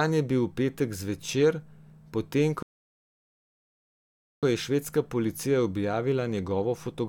je bil v petek zvečer, potem ko je švedska policija objavila njegovo